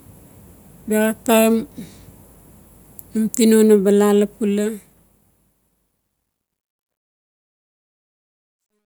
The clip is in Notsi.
Biaxa taim num tino naba laalapula sin